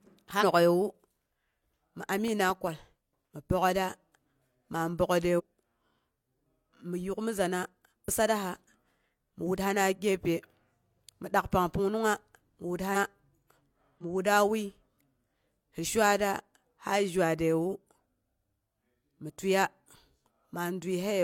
nok'əiwu, mi aminna kwal mi pok'otra, ma bəok'ətrewu, mi yukmiyana pasatraha mi wuthana gefe. mi dak pang punungnge mi wuthana mi wuda wui, hi sherara, a zwarewu, mi tieya, ma zwarewu, mi tieya, ma tiei hayewu,